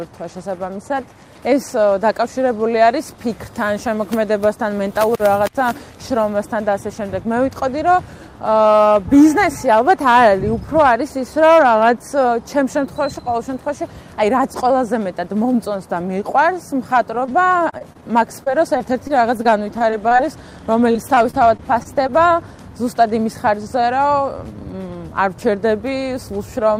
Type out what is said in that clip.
შესაბამისად. ეს დაკავშირებული არის ფიქრთან, შემოქმედებასთან, მენტალურ რაღაცა შრომასთან და ასე შემდეგ. მე ვიტყოდი, რომ ბიზნესი ალბათ არ არის, უფრო არის ის, რომ რაღაც ჩემ შემთხვევაში, ყოველ შემთხვევაში, აი რაც ყველაზე მეტად მომწონს და მიყვარს მხატრობა, მაქსფეროს ერთ-ერთი რაღაც განვითარება არის, რომელიც თავისთავად ფასდება ზუსტად იმის ხარჯზე, რომ არ ჩერდები, სულ შრომობ,